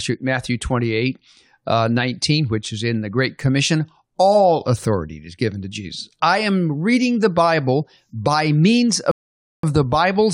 Matthew 28 uh, 19, which is in the Great Commission all authority is given to Jesus. I am reading the Bible by means of the Bible's